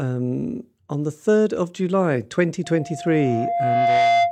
um, on the 3rd of July 2023 and um,